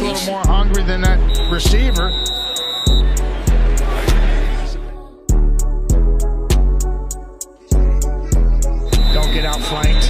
a little more hungry than that receiver. Don't get out Left